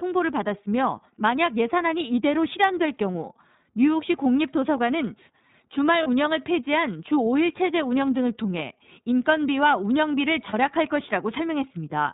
통보를 받았으며 만약 예산안이 이대로 실현될 경우 뉴욕시 공립도서관은 주말 운영을 폐지한 주 5일 체제 운영 등을 통해 인건비와 운영비를 절약할 것이라고 설명했습니다.